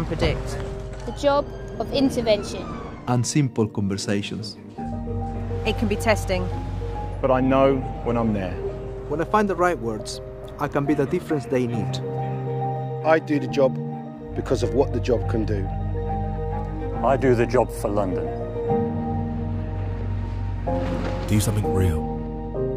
predict. The job of intervention. And simple conversations. It can be testing. But I know when I'm there. When I find the right words, I can be the difference they need. I do the job because of what the job can do. I do the job for London. Do something real.